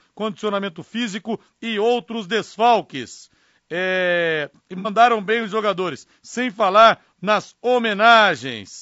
condicionamento físico e outros desfalques. É... e mandaram bem os jogadores, sem falar nas homenagens.